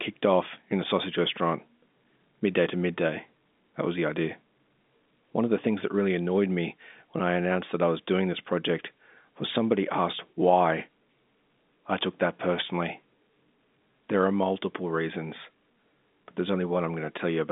kicked off in a sausage restaurant, midday to midday. That was the idea. One of the things that really annoyed me when I announced that I was doing this project was somebody asked why. I took that personally. There are multiple reasons, but there's only one I'm going to tell you